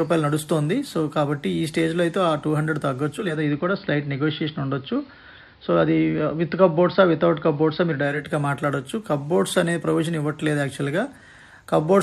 రూపాయలు నడుస్తుంది సో కాబట్టి ఈ స్టేజ్లో అయితే ఆ టూ హండ్రెడ్ తగ్గొచ్చు లేదా ఇది కూడా స్లైట్ నెగోషియేషన్ ఉండొచ్చు సో అది విత్ కప్బోర్డ్సా వితౌట్ కప్బోర్డ్సా మీరు డైరెక్ట్గా మాట్లాడొచ్చు కప్బోర్డ్స్ అనే ప్రొవిజన్ ఇవ్వట్లేదు యాక్చువల్గా కప్బోర్డ్స్